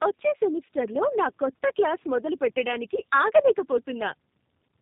వచ్చే సెమిస్టర్లో నా కొత్త క్లాస్ మొదలుపెట్టడానికి ఆగలేకపోతున్నా!